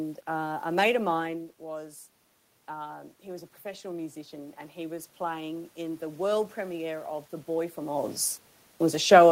uh, a mate of mine was um, he was a professional musician and he was playing in the world premiere of The Boy from Oz. It was a show mm-hmm.